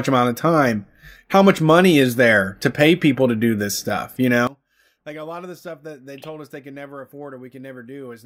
amount of time. How much money is there to pay people to do this stuff? You know, like a lot of the stuff that they told us they could never afford or we can never do is